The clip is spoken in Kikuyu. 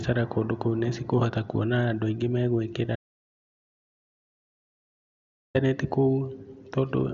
biacara kũndũ kũu nĩcikũhota kwona andũ aingĩ nĩmegwĩkĩra intaneti kũu tondũ